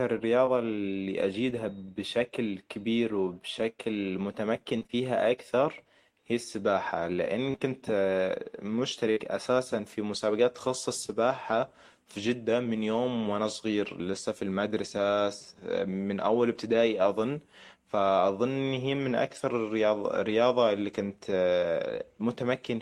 الرياضة اللي اجيدها بشكل كبير وبشكل متمكن فيها أكثر هي السباحة لأن كنت مشترك أساساً في مسابقات تخصص سباحة في جدة من يوم وانا صغير لسا في المدرسة من أول إبتدائي أظن. فأظن هي من اكثر الرياضة اللي كنت متمكن